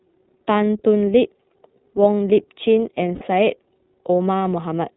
Tan Thoon Lip Wong Lip Chin and Syed Omar Mohamed